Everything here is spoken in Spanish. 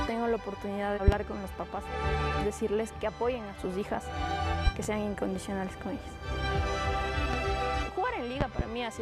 Tengo la oportunidad de hablar con los papás, decirles que apoyen a sus hijas, que sean incondicionales con ellas. Jugar en liga para mí ha sido